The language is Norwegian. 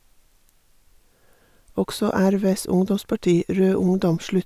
Også RVs ungdomsparti, Rød Ungdom, slutter